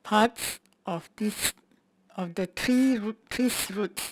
parts of these of the tree tree's roots